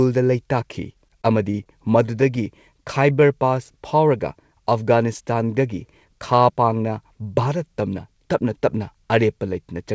ꯂꯩꯇꯥꯈꯤ ꯑꯃꯗꯤ ꯃꯗꯨꯗꯒꯤ ꯈꯥꯏꯕꯔ ꯄꯥꯁ ꯐꯥꯎꯔꯒ ꯑꯐꯒꯥꯅꯤꯁꯇꯥꯟꯗꯒꯤ ꯈꯥ ꯄꯥꯡꯅ ꯚꯥꯔꯠ ꯇꯝꯅ ꯇꯞꯅ ꯇꯞꯅ ꯑꯔꯦꯞꯄ ꯂꯩꯇꯅ